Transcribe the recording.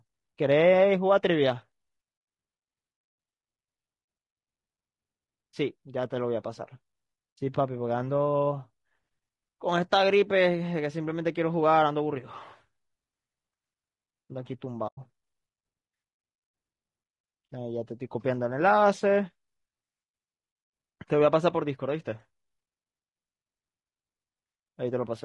¿Querés jugar trivia? Sí, ya te lo voy a pasar. Sí, papi, porque ando con esta gripe que simplemente quiero jugar, ando aburrido. Ando aquí tumbado. Eh, ya te estoy copiando el enlace. Te lo voy a pasar por Discord, ¿viste? Ahí te lo pasé.